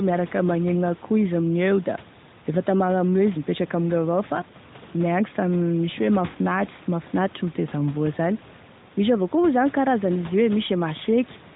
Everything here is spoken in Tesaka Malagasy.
miaraky magniagny akoho izy amigneo da lefa tamagny amigneo izy mipetraky amigneo avao fa aminay agny sa misy hoe mahafinaritry, sy mahafinaritry e miteza amboa zany: misy avao koa moa zany karazany izy io, misy e maseky,